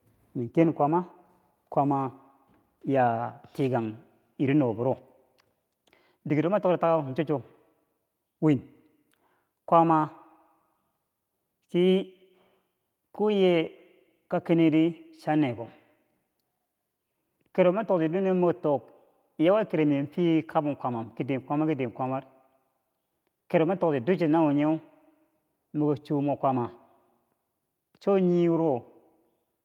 min ken kwaama, kwaama yaaaa tikang irin nubo biro dikere ma tokti tokau cho chwo win, kwaama ki- ko ye ka kenedi cha nekom kero ma tokki duweneu motok yawa kere miu ke kabum kwaamam kiden kwaamak ki den kwaama kero ma tokti ker ma tokti duche nawo nye wom toomo kwaama kero ma toki ducce nawo nyeu, moki chomo kwaama, cho nii wuro